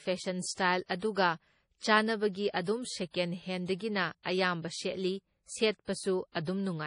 Fashion style ꯑꯗꯨꯒ ꯆꯥꯟꯅꯕꯒꯤ ꯑꯗꯨꯝ ꯁꯦꯀꯦꯟ ꯍꯦꯟꯗꯒꯤꯅ ꯑꯌꯥꯝꯕ ꯁꯦꯠꯂꯤ, ꯁꯦꯠꯄꯁꯨ ꯑꯗꯨꯝ ꯅꯨꯡꯉꯥꯢ꯫